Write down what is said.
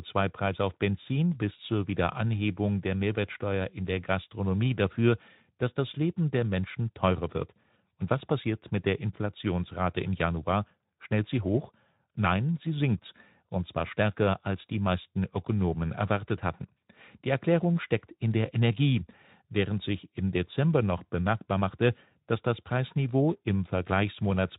CO2-Preis auf Benzin bis zur Wiederanhebung der Mehrwertsteuer in der Gastronomie dafür, dass das Leben der Menschen teurer wird. Und was passiert mit der Inflationsrate im Januar? Schnellt sie hoch? Nein, sie sinkt und zwar stärker, als die meisten Ökonomen erwartet hatten. Die Erklärung steckt in der Energie, während sich im Dezember noch bemerkbar machte, dass das Preisniveau im Vergleichsmonat